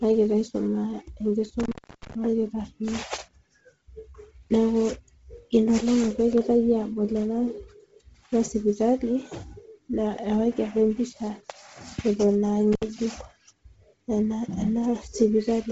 Kuna kera enkisuma noolkitarini. neku Ina olong apa egirae aabol ena sipitali, ewaiki apa empisha Eton a ngejuk ena